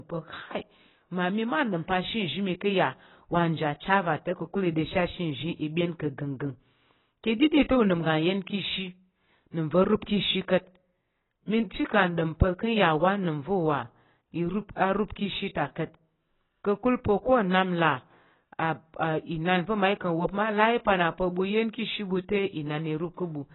pa kai mmami ma ndem pa ashin zhi mi ka̱ ya wa nji acha va̱ta̱ ka̱kul i ɗa̱mshi ashe nzhi ibyen pa̱ gənggəng ka̱ ɗiɗi te unəm ga nya̱m ka̱ ishi nəm va̱ rup ka̱ shi ka̱t mi cika nɗom pa̱ ka̱ ya wa ani va̱ wa i rup a rup ka̱ shi ta ka̱t ka̱kul pa̱ ka̱ nnap là a a inan va̱ mayi ka̱ wuwop ma a là ayi pa̱ na pa ɓu yi ka̱ shi ɓu te inan i rup ka̱ ɓu